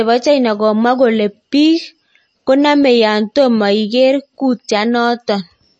chepo China komwa kole pik konameng ya tomokot iger kuiteninaton.